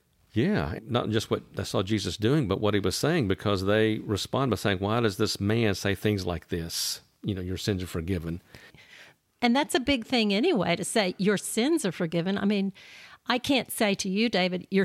Yeah, not just what I saw Jesus doing, but what he was saying, because they respond by saying, Why does this man say things like this? You know, your sins are forgiven. And that's a big thing anyway to say, Your sins are forgiven. I mean, I can't say to you, David, your